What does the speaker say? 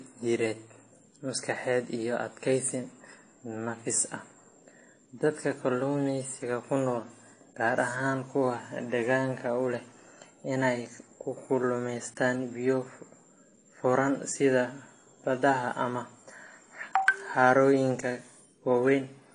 jireed, maskaxeed iyo adkaysi nafsi ah. Dadka kalluumeysiga ku nool, gaar ahaan kuwa dhaqanka u leh inay ku kalluumaystaan biyo furan sida badaha ama harooyinka waaweyn,